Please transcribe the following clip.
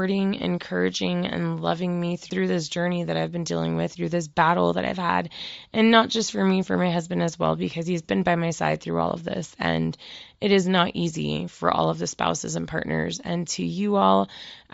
encouraging, and loving me through this journey that I've been dealing with, through this battle that I've had. And not just for me, for my husband as well, because he's been by my side through all of this. And it is not easy for all of the spouses and partners. And to you all,